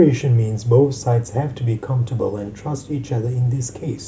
means both sides have to be comfortable and trust each other in this case